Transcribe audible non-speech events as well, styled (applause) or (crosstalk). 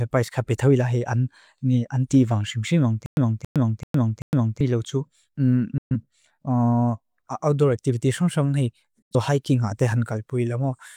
Pais kapitawila hei. Tsumilo tsu. (hesitation) Outdoor activity sosang hei. hiking hate hangal pui la.